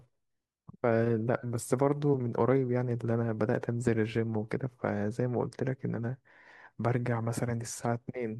فلا بس برضو من قريب يعني اللي أنا بدأت أنزل الجيم وكده فزي ما قلت لك إن أنا برجع مثلا الساعة اتنين